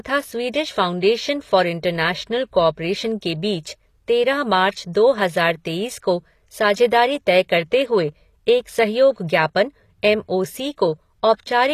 तथा Swedish foundation for international cooperation के बीच तेरह मार्च, दो हजार तेईस को साझेदारी तय करते हुए एक सहयोग ज्ञापन एम ओ सी को औपचारिक